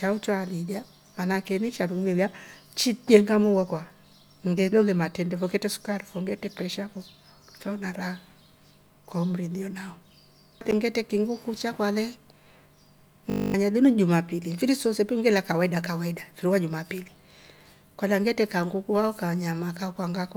chao cho aliilya maanake inishandu ngilelya chi jenga moo wakwa ngelole matrende fo. ngetre sukari fo. ngetre presha fo, kaona raha kwa umri nlio nao. Ngetre kinguku chakwa le anya linu jumapili mfiri sooso ngela kavaida kavaida mfiri wa jumapili kolya ngetre kanguku au kanyama kakwa ngakoola